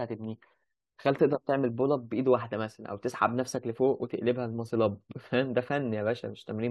هتبنيها تخيل تقدر تعمل بول اب بايد واحده مثلا او تسحب نفسك لفوق وتقلبها الماسل اب فاهم ده فن يا باشا مش تمرين